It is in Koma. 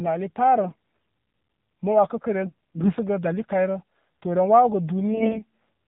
ali parə mə wəkə kəre gəsəgə dali kayrə to ren wawəgə duni